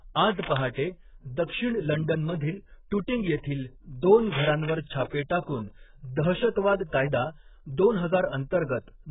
आज पहाटे, दक्षिण लंडनमधील टुटिंग येथील दोन घरांवर छापे टाकून दहशतवाद कायदा दोन हजार अंतर्गत